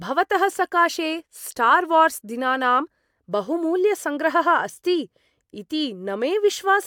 भवतः सकाशे Star Wars दिनानाम् बहुमूल्यसङ्ग्रहः अस्ति इति न मे विश्वासः।